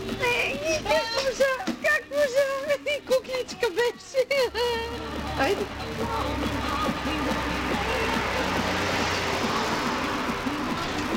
Е, как може? Как може? Кукличка беше. Айде.